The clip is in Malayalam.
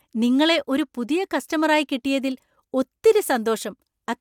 നിങ്ങളെ ഒരു പുതിയ കസ്റ്റമര്‍ ആയി കിട്ടിയതില്‍ ഒത്തിരി സന്തോഷം.